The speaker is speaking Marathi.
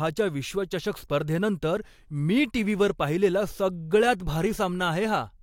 सहाच्या विश्वचषक स्पर्धेनंतर मी टीव्हीवर पाहिलेला सगळ्यात भारी सामना आहे हा.